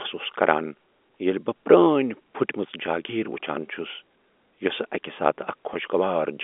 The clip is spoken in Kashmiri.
محسوس کران ییٚلہ بہٕ پرٛانۍ پھٔٹمٕژ جاگیر وٕچھان چُھس یس اکہ ساتہٕ اکھ خوشگوار